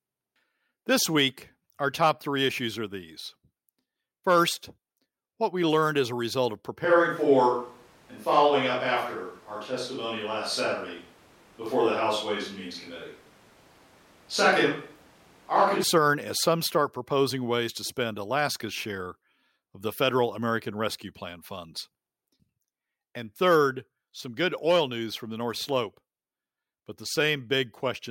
This week, our top three issues are these. First, what we learned as a result of preparing for and following up after our testimony last Saturday before the House Ways and Means Committee. Second, our concern as some start proposing ways to spend Alaska's share of the federal American Rescue Plan funds. And third, some good oil news from the North Slope, but the same big question